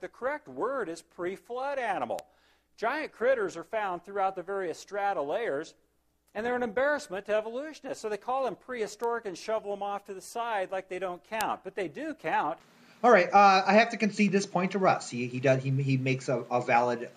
The correct word is pre flood animal. Giant critters are found throughout the various strata layers, and they're an embarrassment to evolutionists. So they call them prehistoric and shovel them off to the side like they don't count, but they do count. All right, uh, I have to concede this point to Russ. He he does he, he makes a, a valid